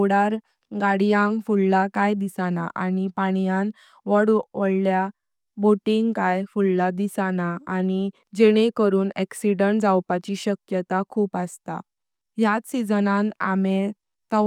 रोडार गाड्यां फूडला काया दिसणां अनि पाण्यांन वोडल्या वोडल्या बोटिंग काया फूडला दिसणां अनि जेनें करून अॅक्सिडेंट जाऊपाची शक्यता खूप आस्ता। यात सीझनां आम्हे